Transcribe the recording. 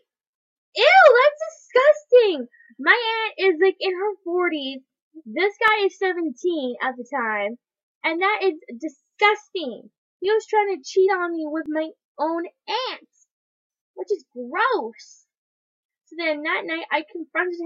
Ew, that's disgusting. My aunt is like in her 40s. This guy is 17 at the time. And that is disgusting. He was trying to cheat on me with my own aunt, which is gross. So then that night I confronted